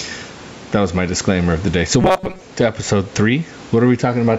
that was my disclaimer of the day. So welcome to episode three. What are we talking about